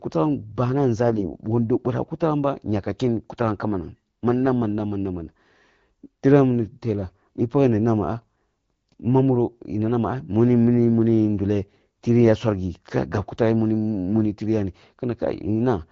kuta ghambana nzali, wondo biraba ah kutagham yaka kini kutagham kamana manna manna manna manna tiram ni tela bi paghe ni naba ni man muroh ni nama ah muni mini ni mune nduleh tiri ya surgi ka gab kuteghe muni tiri yani kina kai inah